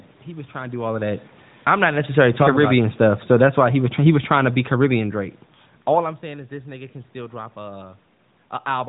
he was trying to do all of that. I'm not necessarily talking Caribbean stuff, so that's why he was tra- he was trying to be Caribbean Drake. All I'm saying is this nigga can still drop a, a album